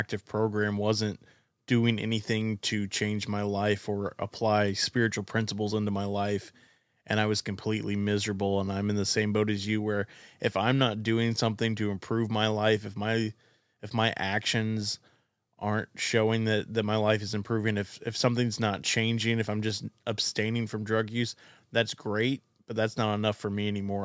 active program, wasn't doing anything to change my life or apply spiritual principles into my life. And I was completely miserable. And I'm in the same boat as you, where if I'm not doing something to improve my life, if my if my actions aren't showing that that my life is improving if if something's not changing if i'm just abstaining from drug use that's great but that's not enough for me anymore.